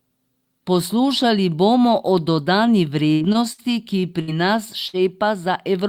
Poslušali bomo o dodani vrednosti, ki pri nas šepa za